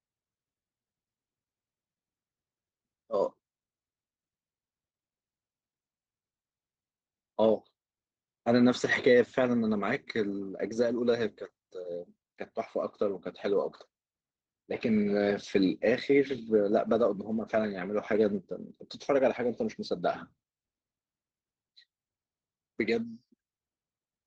اه اه انا نفس الحكايه فعلا انا معاك الاجزاء الاولى هي كانت آه، كانت تحفه اكتر وكانت حلوه اكتر لكن آه، في الاخر آه، لا بداوا ان هم فعلا يعملوا حاجه انت أنت بتتفرج على حاجه انت مش مصدقها بجد